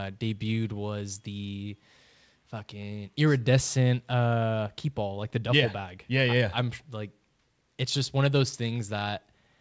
debuted was the fucking iridescent uh, Keepall, like the duffel yeah. bag. Yeah, yeah. yeah. I, I'm like, it's just one of those things that